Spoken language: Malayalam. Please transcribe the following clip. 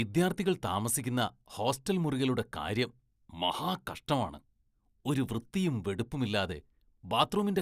വിദ്യാര്‍ഥികള്‍ താമസിക്കുന്ന ഹോസ്റ്റല്‍ മുറികളുടെ കാര്യം മഹാകഷ്ടമാണ്, ഒരു വൃത്തിയും വെടുപ്പുമില്ലാതെ, ബാത്ത്‌റൂമിന്റെ